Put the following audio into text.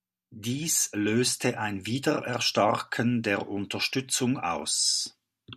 Dies löste ein Wiedererstarken der Unterstützung aus.